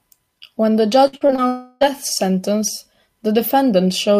When the judge pronounced death sentence, the defendant showed